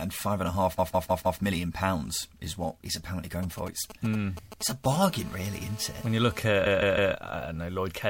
and five and a half million pounds is what he's apparently going for. It's mm. it's a bargain, really, isn't it? When you look at I know Lloyd